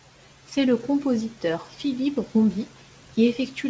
C'est le compositeur Philippe Rombi qui effectue